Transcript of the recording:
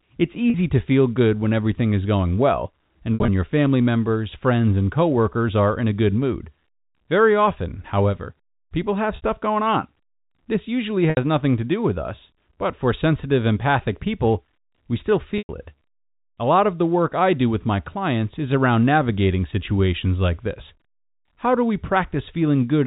It's easy to feel good when everything is going well, and when your family members, friends, and coworkers are in a good mood. Very often, however, people have stuff going on. This usually has nothing to do with us, but for sensitive, empathic people, we still feel it. A lot of the work I do with my clients is around navigating situations like this. How do we practice feeling good